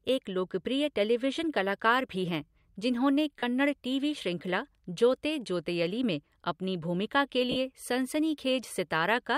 एक लोकप्रिय टेलीविजन कलाकार भी हैं, जिन्होंने कन्नड़ टीवी श्रृंखला जोते जोतेयलि में अपनी भूमिका के लिए 'सनसनीखेज सितारा' का